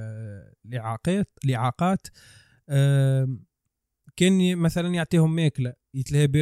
الاعاقات الاعاقات آه كان مثلا يعطيهم ماكله يتلهي